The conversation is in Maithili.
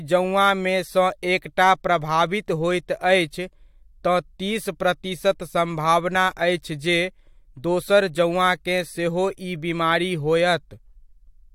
जौआँमे सँ एकटा प्रभावित होइत अछि तँ तीस प्रतिशत सम्भावना अछि जे दोसर जौआँकेँ सेहो ई बीमारी होयत।